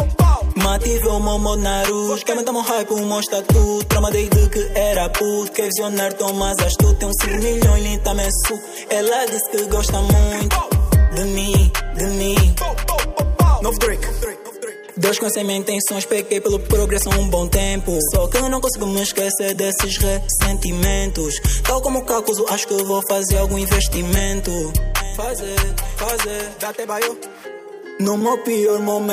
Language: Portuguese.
Mative o momo Naruto Que matar um hype, monstro tudo Trama desde que era puto Quer visionar, Tomás astuto Tem um 5 milhões, linda messo Ela disse que gosta muito De mim, de mim Novo Drake Deus com sem intenções, pequei pelo progresso há um bom tempo. Só que eu não consigo me esquecer desses ressentimentos. Tal como o Cacuso, acho que vou fazer algum investimento. Fazer, fazer, dá até baio. No meu pior momento